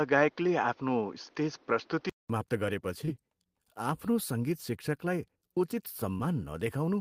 गायकले आफ्नो स्टेज प्रस्तुति समाप्त गरेपछि आफ्नो सङ्गीत शिक्षकलाई उचित सम्मान नदेखाउनु